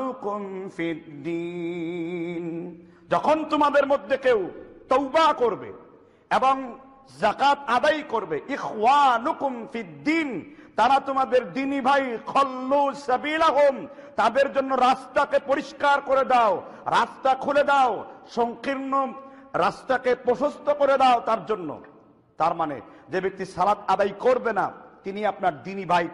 যখন তোমাদের মধ্যে কেউ তৌবা করবে এবং জাকাত আদায় করবে ফিদ্দিন তারা তোমাদের দিনী ভাই খল্লু সাবিলাহুম তাদের জন্য রাস্তাকে পরিষ্কার করে দাও রাস্তা খুলে দাও সংকীর্ণ রাস্তাকে প্রশস্ত করে দাও তার জন্য তার মানে যে ব্যক্তি সালাত আদায় করবে না তিনি আপনার দিনী ভাই